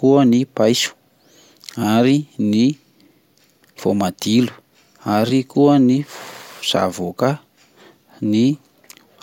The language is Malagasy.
koa ny paiso, ary koa ny vaomadilo, ary koa ny f- zavôka ,ny